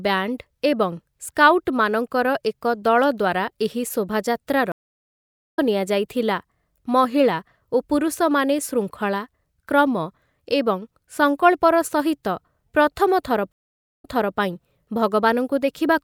band ଏବଂ ସ୍କାଉଟମାନଙ୍କର ଏକ ଦଳ ଦ୍ୱାରା ଏହି ଶୋଭାଯାତ୍ରାର ନିଆଯାଇଥିଲା, ମହିଳା ଓ ପୁରୁଷମାନେ ଶୃଙ୍ଖଳା, କ୍ରମ, ଏବଂ ସଂକଳ୍ପର ସହିତ ପ୍ରଥମ ଥରପାଇଁ ଭଗବାନଙ୍କୁ ଦେଖିବାକୁ